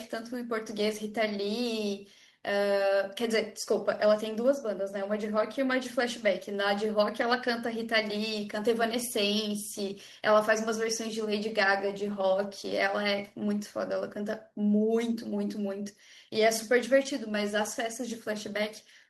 tanto em português, Rita Lee. ah, quer dizer, desculpa, ela tem duas bandas, né? Uma de rock e uma de flashback. Na de rock, ela canta Rita Lee, canta Evanescence, ela faz umas versões de Lady Gaga de rock. Ela é muito foda, ela canta muito, muito, muito. E é super divertido, mas as festas de flashback